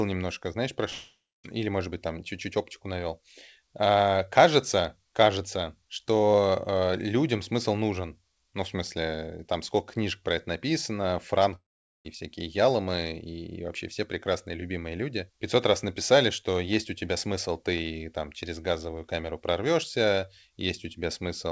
немножко, знаешь, про Или, может быть, там чуть-чуть оптику навел. А, э, кажется, кажется, что э, людям смысл нужен. Ну, в смысле, там сколько книжек про это написано, Франклы всякие Яломы, и вообще все прекрасные любимые люди. 500 раз написали, что есть у тебя смысл, ты там через газовую камеру прорвешься, есть у тебя смысл,